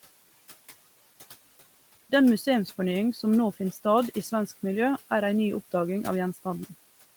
Den museumsfornying som nå finn stad i svensk miljø er ei ny oppdaging av gjenstanden.